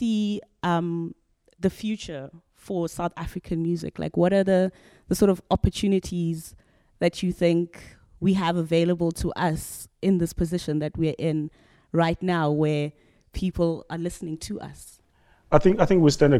see um, the future for South African music? Like, what are the, the sort of opportunities that you think we have available to us in this position that we're in? right now where people are listening to us? I think I think we stand a